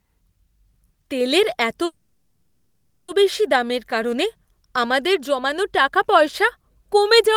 তেলের এত বেশি দামের কারণে আমাদের জমানো টাকাপয়সা কমে